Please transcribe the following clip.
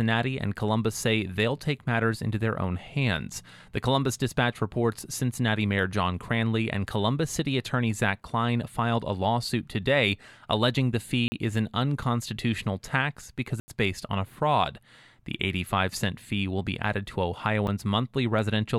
Cincinnati and Columbus say they'll take matters into their own hands. The Columbus Dispatch reports Cincinnati Mayor John Cranley and Columbus City Attorney Zach Klein filed a lawsuit today alleging the fee is an unconstitutional tax because it's based on a fraud. The 85 cent fee will be added to Ohioans' monthly residential